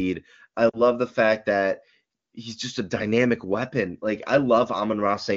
I love the fact that he's just a dynamic weapon. Like I love Amon-Ra St.